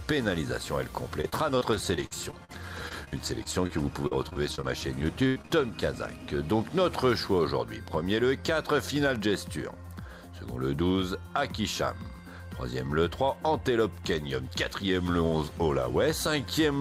pénalisation. Elle complétera notre sélection. Une sélection que vous pouvez retrouver sur ma chaîne YouTube Tom Kazak. Donc notre choix aujourd'hui. Premier le 4, Final Gesture. Second le 12, Akisham. Troisième le 3, Antelope Canyon. Quatrième le 11, Olaway. Cinquième